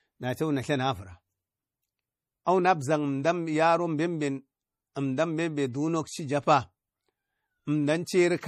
daci wuna jla wuna vura, awu nadzan emdan yaron bembe emdan bembe dunacci japa emdan ciri